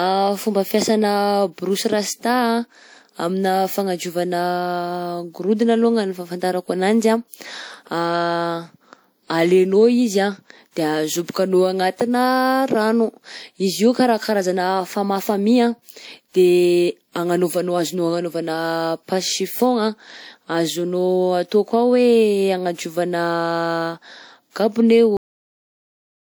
Fomba fiasanà borosy rasta anh aminà fagnadiovana gorodona alongany ny fahanfantarako ananjy anh, alainao izy anh de azobokanao agnatinà rano. _x000D_ Izy io karaha karazana famafa mi anh de agnanovanao azonao agnanovana passe chiffon anh, azonao atao koa hoe agnadiovana gabone